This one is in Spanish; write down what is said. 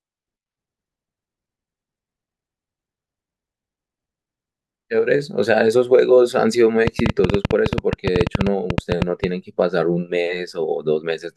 chéveres. O sea, esos juegos han sido muy exitosos por eso, porque de hecho no, ustedes no tienen que pasar un mes o dos meses